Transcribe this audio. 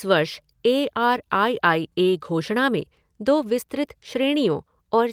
वर्ष A R I I A घोषणा में दो विस्तृत श्रेणियों और